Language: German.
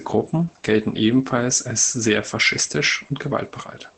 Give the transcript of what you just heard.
Gruppen gelten ebenfalls als sehr faschistisch und gewaltbereit.